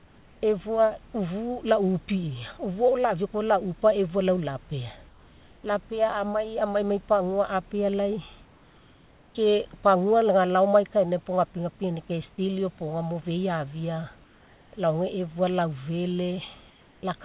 efua ufu la'upi. Ufu ao la'upa efua lau lapea, lapea amai amaimai pagua apealai, ke pagua ega laomai kainai gapigapi ganinagai kai still fei afia, laoge efua laufele lau